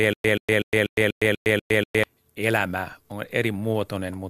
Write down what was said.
elämä on eri muotoinen, mutta